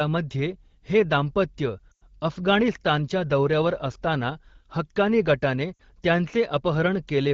मध्ये हे दाम्पत्य अफगाणिस्तानच्या दौऱ्यावर असताना हक्कानी गटाने त्यांचे अपहरण केले